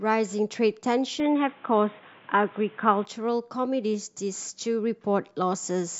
rising trade tension have cause agricultural report losses